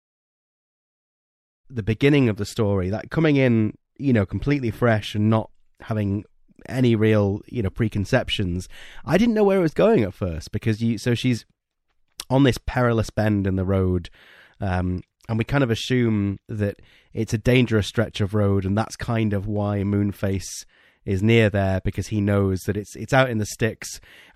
the uh, the the beginning of the story, that coming in, you know, completely fresh and not having any real, you know, preconceptions. I didn't know where it was going at first because you. So she's on this perilous bend in the road, um, and we kind of assume that it's a dangerous stretch of road, and that's kind of why Moonface is near there because he knows that it's it's out in the sticks